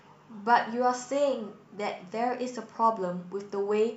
but you're saying that there is a problem with the way